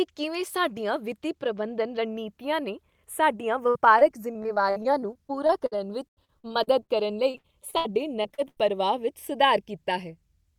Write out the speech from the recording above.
ਕਿਵੇਂ ਸਾਡੀਆਂ ਵਿੱਤੀ ਪ੍ਰਬੰਧਨ ਰਣਨੀਤੀਆਂ ਨੇ ਸਾਡੀਆਂ ਵਪਾਰਕ ਜ਼ਿੰਮੇਵਾਰੀਆਂ ਨੂੰ ਪੂਰਾ ਕਰਨ ਵਿੱਚ ਮਦਦ ਕਰਨ ਲਈ ਸਾਡੇ ਨਕਦ ਪ੍ਰਵਾਹ ਵਿੱਚ ਸੁਧਾਰ ਕੀਤਾ ਹੈ।